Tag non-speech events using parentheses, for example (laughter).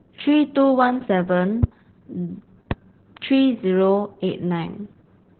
three two one seven (hesitation) three zero eight nine